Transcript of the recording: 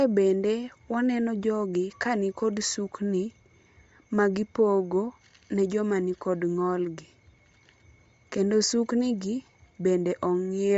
bende waneno jogi ka ni kod sukni magipogo ne joma ni kod ng'ol gi . Kendo sukni gi bende ong'iew.